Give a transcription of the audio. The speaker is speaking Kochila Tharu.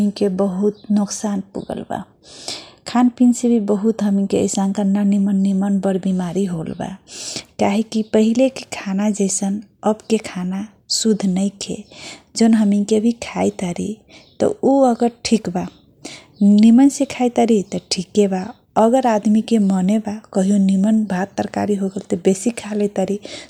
के बहुत नुकसान पुगल बा। खान पिन से भी हमनी के बहुत आइसनका ना निम्न निम्न बरबिमारी होल बा । काहे की पहिले के खाना जैसन अबके खाना सुध नैखे जौन अभी हमनी के खाइ तारी त उ कगर ठिक बा निमनसे खाइ तारी त ठिके बा अगर आदमी के मने बा कहियो अगर निमन भात तरकारी होगेल त बेसी खालै तारी त